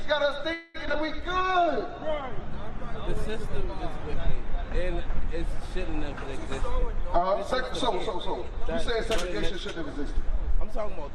got us thinking that we good. Right. The system is wicked. And it shouldn't have existed. Uh, so, so, so, so. You said segregation shouldn't have existed. I'm talking about